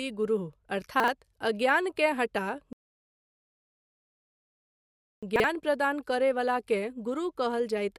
गुरूः अर्थात अज्ञानकेँ हटा ज्ञान प्रदान करय वलाकेँ गुरू कहल जाइत